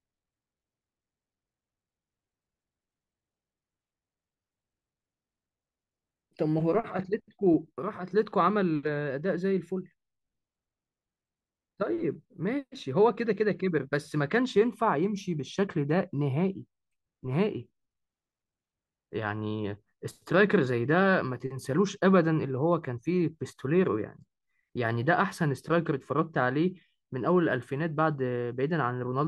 طب ما هو راح اتلتيكو راح اتلتيكو عمل آه، اداء زي الفل طيب ماشي هو كده كده كبر بس ما كانش ينفع يمشي بالشكل ده نهائي نهائي يعني سترايكر زي ده ما تنسالوش ابدا اللي هو كان فيه بيستوليرو يعني يعني ده احسن سترايكر اتفرجت عليه من اول الالفينات بعد بعيدا عن رونالدو